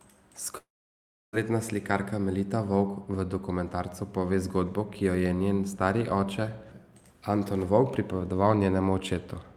Skoraj devetdesetletna slikarka Melita Vovk v dokumentarcu pove zgodbo, ki jo je njen stari oče Anton Vovk pripovedoval njenemu očetu.